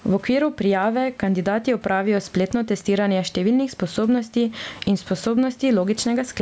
V okviru prijave kandidati opravijo spletno testiranje številnih sposobnosti in sposobnosti logičnega